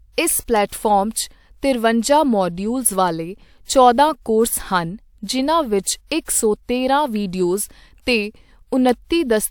ਇਸ ਪਲੇਟਫ਼ਾਰਮ 'ਚ ਤਿਰਵੰਜਾ ਮੌਡਿਯੂਲਸ ਵਾਲੇ ਚੌਦਾਂ ਕੋਰਸ ਹਨ ਜਿਨ੍ਹਾਂ ਵਿੱਚ ਇੱਕ ਸੌ ਤੇਰਾਂ ਵਿਡੀਓਜ਼ ਤੇ ਉਨੱਤੀ